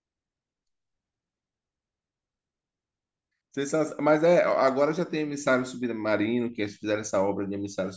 Vocês são- Mas é, agora já tem emissário submarino, que eles fizeram essa obra de emissário